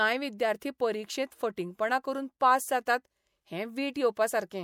कांय विद्यार्थी परिक्षेंत फटींगपणा करून पास जातात हें वीट येवपासारकें.